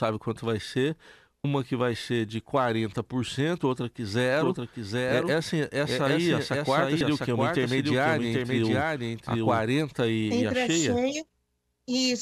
sabe quanto vai ser, uma que vai ser de 40%, outra que zero. É, essa, é assim, essa aí, essa quarta, seria o quê? Uma intermediária entre o, a 40% e, entre e a, a cheia? cheia? Isso,